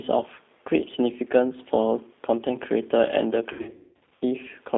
of great significance for a content creator and the creative